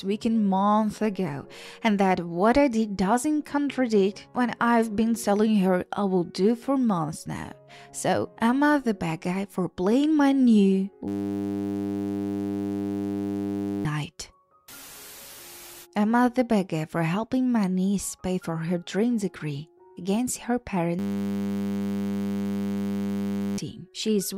weekend month ago and that what I did doesn't contradict what I've been telling her I will do for months now. So am I the bad guy for playing my new night? Am I the bad guy for helping my niece pay for her dream degree? against her parents' 17. She is